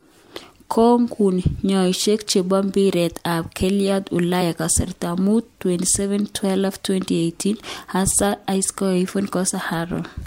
Kong'ung' nyoishek chebo mbiret ab keldo Ulaya kasta mut 27.12.2018: Hazard, Isco, Kovacic, Costa, Aarontz